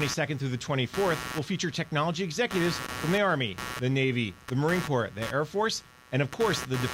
22nd through the 24th, will feature technology executives from the Army, the Navy, the Marine Corps, the Air Force, and of course, the